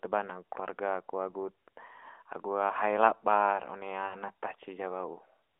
ata bana agu keluarga ko agu agu hae labar one natas ce jawa ho.